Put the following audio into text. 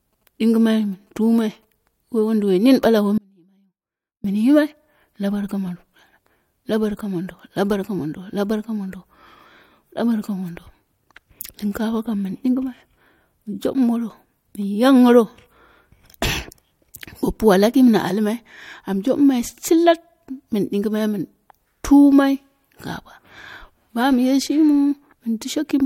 Dingimai min tumai, woi wonduwoi mini ɓala woi min yimai la barka mondo, la barka mondo, labarka mondo, la barka mondo, la barka mondo. Shinkafa kam min ɗingimai min jobumoro, yakgharo bo puwa laki min almai anjo bumai silak min ɗingimai min tumai. Bamu ye shimiu min dushe kimba,